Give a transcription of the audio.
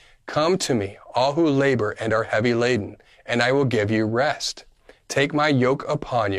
Come to me, all who labor and are heavy laden, and I will give you rest. Take my yoke upon